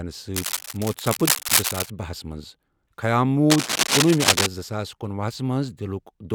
پٮ۪نہٕ سۭتۍ موت سَپُد زٕ ساس بہس منٛز خیام مود کُنوُہمہِ اَگَست زٕساس کُنوُہمہس منٛز دلک